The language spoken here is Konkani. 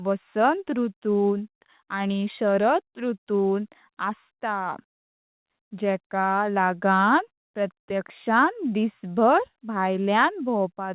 वसंत ऋतूंत आनी शरद ऋतूंत आस्ता जेका लागण प्रत्यक्षांत दिसभर भायल्यान भोंवपाचो